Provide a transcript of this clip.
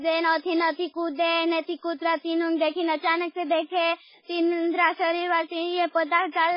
देन, उठीन उती कुदेन। ती कुट्रा तीनुंग देखिन। अचानक से देखे, ती निंद्रा शरीर